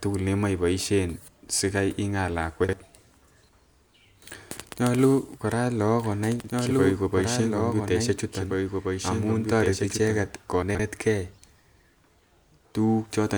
aketukul neimoche iboishen sikai ingal lakwet nyolu Koraa Lok konai koboishen kombutaishek chuton Nii amun toreti icheket konetge tukuk chiton